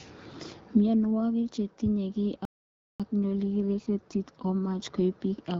Mionwek che tinye kei ak ngulyelik ing kutit ko much koim pik ako et.